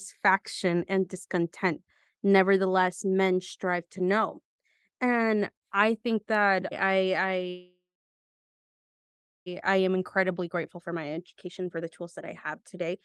dissatisfaction and discontent. Nevertheless, men strive to know. And I think that I, I I am incredibly grateful for my education for the tools that I have today